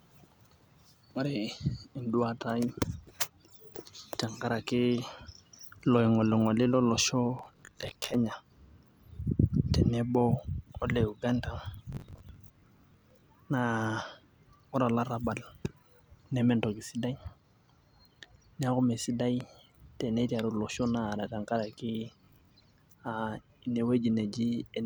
Ore enduata ai tenkaraki ilo oing'oling'oli lolosho le kenya tenebo ole uganda naa ore olarrabal nementoki sidai niaku mesidai teneiteru iloshon aara tenkaraki uh enewueji neji ene